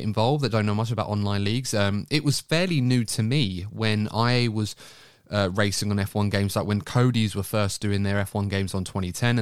involved that don't know much about online leagues, um, it was fairly new to me when I was uh, racing on F1 games, like when Codies were first doing their F1 games on 2010,